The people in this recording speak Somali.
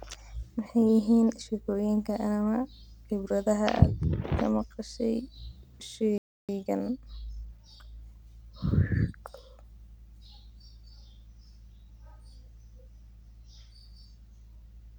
Maxee yihin shekoyinka ama qebrada aa ku arkeyso halkan suasha waa sithas.